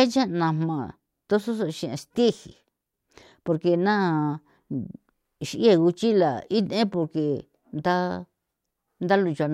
cha'na jma thususuxe sti porque na x'ie guchila ie porque ntha ntha luxana